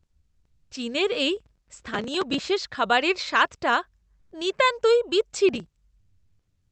চীনের এই স্থানীয় বিশেষ খাবারের স্বাদটা নিতান্তই বিচ্ছিরি।